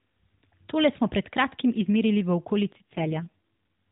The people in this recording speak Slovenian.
Tole smo pred kratkim izmerili v okolici Celja.